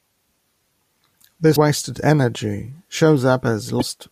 This wasted energy shows up as lost